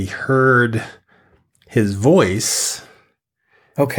heard his voice. Okay.